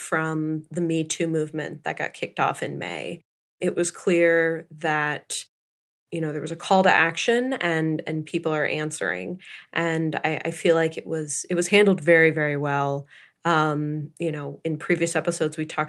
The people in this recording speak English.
from the Me Too movement that got kicked off in May. It was clear that you know there was a call to action and and people are answering and i, I feel like it was it was handled very very well um you know in previous episodes we talked